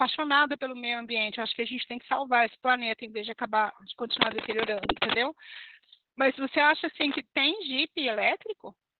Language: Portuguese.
apaixonada pelo meio ambiente. Eu acho que a gente tem que salvar esse planeta em vez de acabar, de continuar deteriorando, entendeu? Mas você acha assim que tem Jeep elétrico?